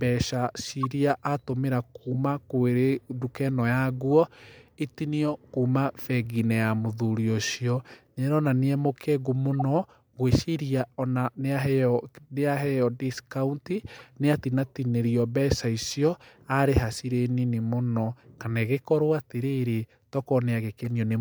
mbeca iria atũmĩra kuuma kwĩ nduka-inĩ ĩyo ya nguo, ĩtinie kuuma bengi-inĩ ya mũthuri ũcio, nĩ aronania emũkengu, gũiciria nĩaheyo discount, nĩatinatinĩrio mbeca icio, arĩha cirĩ nini mũno, kana agĩkorwo atĩrĩrĩ, tokorwo nĩ agĩkenio nĩ